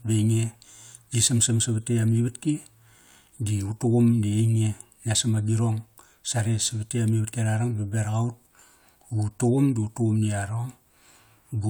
ba ainge, gi samsam savat tetk amivatki di ut tuqum di ainge. Ngia sam agirong sare savat tetk amivatki ararang ba berak aut. Ba ut tuqumdi ut tuqum ni yarong. Ba,